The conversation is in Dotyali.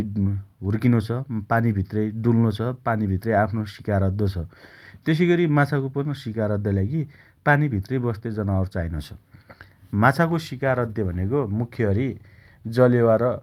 हुर्किनोछ । पानीभित्रै डुल्नोछ । पानीभित्रै आफ्नो शिकार अद्दो छ । तेसइगरी माछाको पन शिकार अद्दाइ लागि पानीभित्रै बस्ते जनावर चाहिनो छ । माछाको शिकार अद्दे भनेको मुख्यअरि जलेवा र